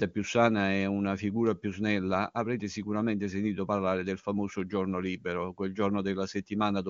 più sana e una figura più snella avrete sicuramente sentito parlare del famoso giorno libero, quel giorno della settimana